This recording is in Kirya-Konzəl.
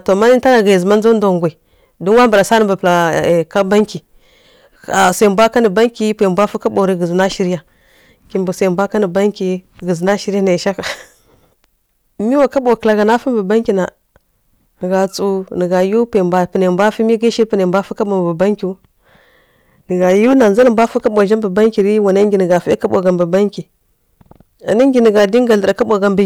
to ma ninta na ghai zǝma ndza ndwa nggwi. Don wa mbara sarǝ mbǝ pǝla ká yan bankyi. Ƙha swai mbwa kanǝ bankyi ghǝzǝ na shirǝ ya. Kimbǝ swai mbwa kanǝ bankyi naisha ƙha mi wa kaɓo kǝla gha na fǝ mbǝ bankyi na, nǝ gha tsǝw nǝ gha yiw panai mbwa panai mbwa fǝ mi ghǝi shirǝw panai mbwa fǝ kaɓo mbǝ bankyiw, nǝ gha yiw na, ndza nǝ mbwa fǝ kaɓo mbǝ bankyi wana nggyi nǝ gha fǝ kaɓo gha mbǝ bankyi. Anǝ nggyi nǝ dlǝra kaɓo gha mbǝ